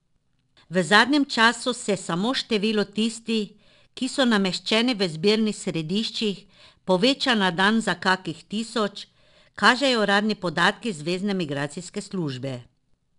V zadnjem času se samo število tistih, ki so nameščeni v zbirnih središčih, poveča na dan za kakih tisoč, kažejo uradni podatki zvezne migracijske službe.